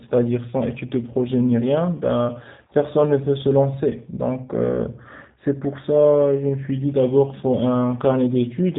c'est-à-dire sans étude de projet ni rien, ben, personne ne veut se lancer. Donc euh, c'est pour ça je me suis dit d'abord faut un carnet d'études